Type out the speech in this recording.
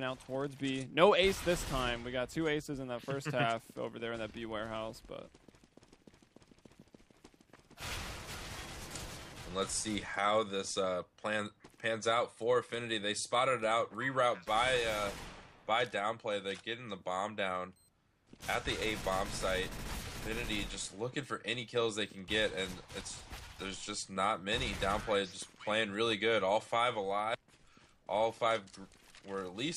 out towards B. No ace this time. We got two aces in that first half over there in that B warehouse, but. And let's see how this uh, plan pans out for Affinity. They spotted it out, reroute by uh, by downplay. They are getting the bomb down at the A bomb site. Infinity just looking for any kills they can get, and it's there's just not many. Downplay just playing really good. All five alive. All five were at least